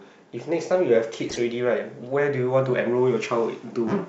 if next time you have kid ready right where do you want to enroll your child with to